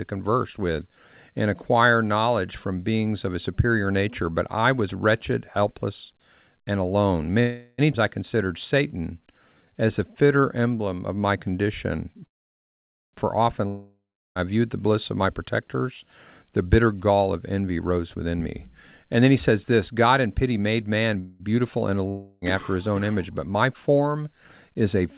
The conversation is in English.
to converse with and acquire knowledge from beings of a superior nature, but I was wretched, helpless, and alone. Many I considered Satan as a fitter emblem of my condition, for often, I viewed the bliss of my protectors, the bitter gall of envy rose within me. And then he says this God in pity made man beautiful and alluring after his own image, but my form is a